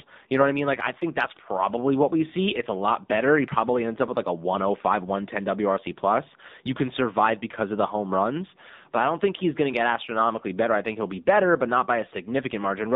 You know what I mean? Like, I think that's probably what we see. It's a lot better. He probably ends up with like a 105, 110 WRC plus. You can survive because of the home runs, but I don't think he's going to get astronomically better. I think he'll be better, but not by a significant margin.